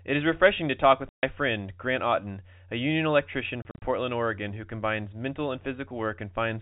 It is refreshing to talk with friend, Grant Otten, a union electrician from Portland, Oregon, who combines mental and physical work and finds